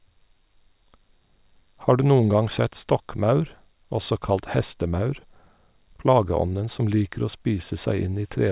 Har du noen gang sett stokkmaur , også kalt hestemaur , plageånden som liker å spise seg inn i